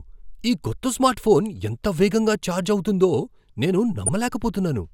ఈ కొత్త స్మార్ట్ఫోన్ ఎంత వేగంగా ఛార్జ్ అవుతుందో నేను నమ్మలేకపోతున్నాను!